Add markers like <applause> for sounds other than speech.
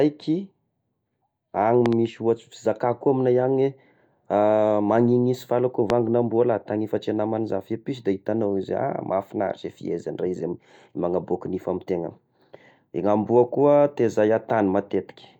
raiky agny misy ohatry fizaka koa amignay agny hoe: <hesitation> magnihagniha sy falako vangon'amboa la tagnifatry nama zah, fa i piso dia hitagnao fa zah mahafinaritry, fia, fa izay ndray zegny manaboaka gny hafa amy tegna, i ny amboa koa tezay an-tany matetiky,